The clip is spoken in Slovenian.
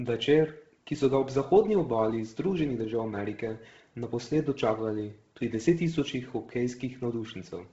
Večer, ki so ga ob zahodni obali Združenih držav Amerike naposled dočakali tudi desettisoči hokejskih navdušencev.